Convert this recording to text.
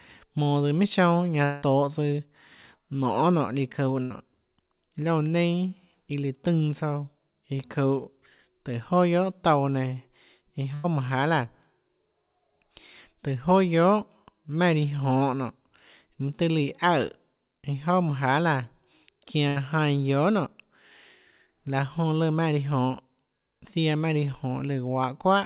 jmonå tsøã minhà sionâ ñanã tohå tsøã nonê nonê líã çuhå nonê liónã neinâ iâ lùã tønã tsouã çuhå tùhå joà guiohà touã nenã iâ jouà manâ jahà laã tùhå joà guiohà maùnâ riã jonhå nonê mønâ tøhê líã aøè iâ jouâ manâ jaà laã çianå jainã guiohà nonê laã jonã lùã maùnã riã jonhå ziaã maùnã riã jonhå lùã guahå çuáhà